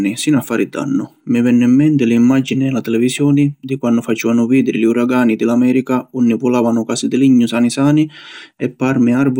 sinu a fari dannu. Mi vennu in menti li imagini ni la televisioni di quannu facivanu vidiri li uragani di l’America, unni vulavanu casi di lignu sani sani e parmi e arvuli